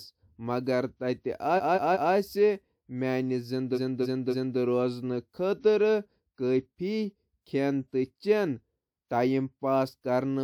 اتہِ چُھنہٕ کٲفی کھین تہٕ آب۔ بہٕ کَرٕ وقت،